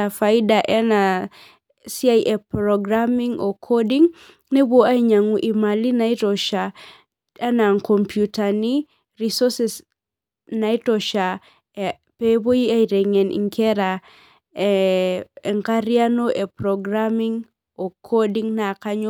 faida ena siai eprogramming ocoding nepuo ainyiangu imali naaitosho anaa inkomputani resources naitosha peepuoi aitengen inkera ee enkariano eprogramming ocoding naa kainyio